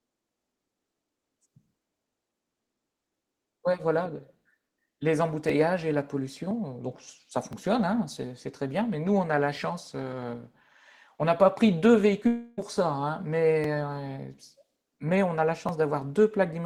ouais, voilà, les embouteillages et la pollution. Donc, ça fonctionne, hein, c'est c'est très bien. Mais nous, on a la chance, euh, On n'a pas pris deux véhicules pour ça, hein, mais, euh, mais on a la chance d'avoir deux plaques